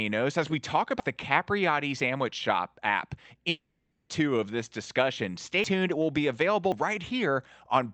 Chanos as we talk about the Capriotti Sandwich Shop app two of this discussion. Stay tuned. It will be available right here on